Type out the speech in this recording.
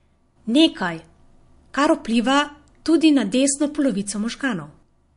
Nekaj, kar vpliva tudi na desno polovico možganov.